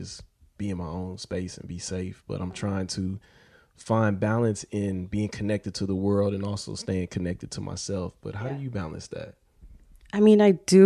just be in my own space and be safe but i'm trying to find balance in being connected to the world and also staying connected to myself but how yeah. do you balance that i mean i